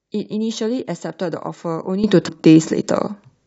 it initially accepted the offer only to turn days later